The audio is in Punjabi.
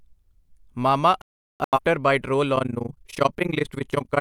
Mamaearth after bite roll on ਨੂੰ ਸ਼ੋਪਿੰਗ ਲਿਸਟ ਵਿੱਚੋਂ